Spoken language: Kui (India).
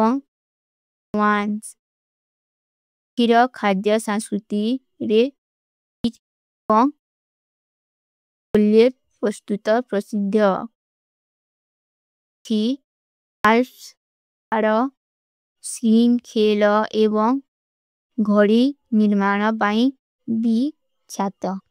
ରୋମାନ୍ସ। ଏକ୍ଖିର ଖାଦ୍ଯା ସଂସ୍କୃତି ରେ ଚୀଜ ଏବଂ ଚୋକଲେବ ପସ୍ତୁତ ପ୍ରସିଦ୍ଯା ଏକ୍ଖି ଆର୍ଷ, ପହାର, ସ୍ଲୀମ, ଖେଲ ଏବଂ ଘଡୀ, ନିର୍ମାନ, ବାଇଂଗ, ବୀ, ଚାତା।